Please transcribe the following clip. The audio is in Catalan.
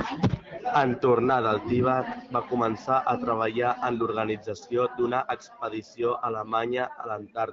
En tornar del Tibet, va començar a treballar en l'organització d'una expedició alemanya a l’Antàrtida.